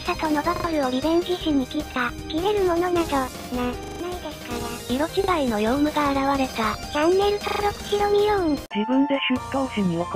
サとのバトルをリベンジしに来た。切れるものなど、な。色違いの用務が現れた。チャンネル登録しろみよん。自分で出頭しに行